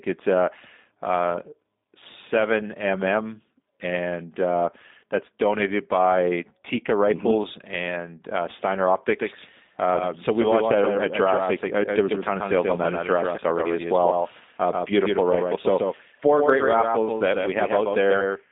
It's a, a uh, 7mm, and uh, that's donated by Tikka mm-hmm. Rifles mm-hmm. and uh, Steiner Optics. Um, so we launched that at Jurassic. Uh, there was a ton of sales on that at Jurassic already as well. Uh, beautiful rifle. So four great raffles that we have out there.